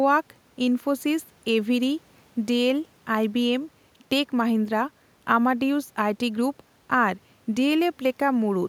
ᱠᱳᱭᱟᱠ, ᱤᱱᱯᱷᱳᱥᱤᱥ, ᱮᱵᱷᱤᱨᱤ, Dell, IBM, Tech Mahindra, Amadeus IT group, ᱟᱨ ᱰᱤᱹᱮᱞᱹᱮᱯᱷ ᱞᱮᱠᱟ ᱢᱩᱲᱩᱛ᱾